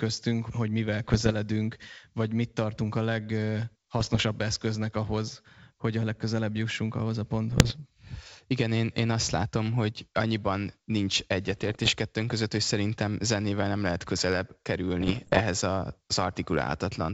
köztünk, hogy mivel közeledünk, vagy mit tartunk a leghasznosabb eszköznek ahhoz, hogy a legközelebb jussunk ahhoz a ponthoz. Igen, én, én azt látom, hogy annyiban nincs egyetértés kettőnk között, hogy szerintem zenével nem lehet közelebb kerülni ehhez az artikulálhatatlan